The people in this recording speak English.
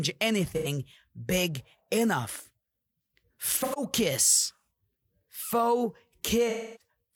anything big enough. Focus. Focus.